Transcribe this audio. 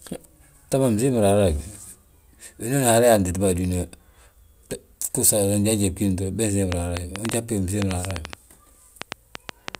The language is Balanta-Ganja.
Bta ma msiimi raaraye, winooni Haala yaantiti be adúniyaa we, be nsiim raaraaye.